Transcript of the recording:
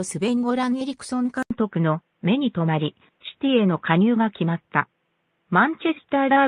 スベンゴラン・エリクソン監督の目に留まり、シティへの加入が決まった。マンチェスターダービー